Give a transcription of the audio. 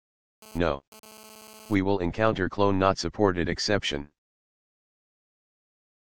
No. We will encounter clone not supported exception.